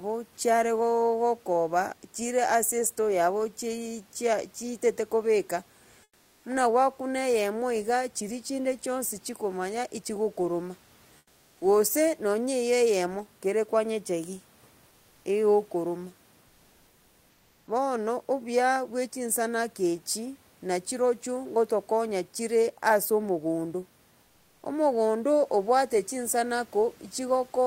chiare gooo gokoba chire ase estore yabo cheii chia chitaete kobeka, muna gwakuna eyemo iga chiria chinde chionsi chikomanya echigokoroma, gose nonye eywo eyemo kere kwanyechegi egokoroma. Bono, obuya bwa echinsanake echi nachirochio ngotokonya chire ase omogondo, omogondo obwate chinsanako chigokonya